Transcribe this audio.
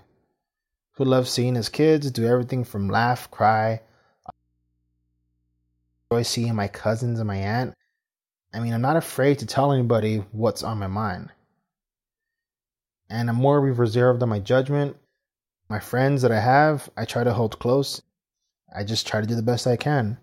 who loves seeing his kids do everything from laugh, cry. I enjoy seeing my cousins and my aunt. I mean, I'm not afraid to tell anybody what's on my mind. And I'm more reserved on my judgment. My friends that I have, I try to hold close. I just try to do the best I can.